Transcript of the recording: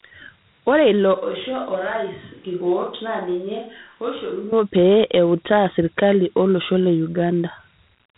Ore ilo oisho orais nkikoot naa ninye oishoruno pee eutaa sirkali olosho le Uganda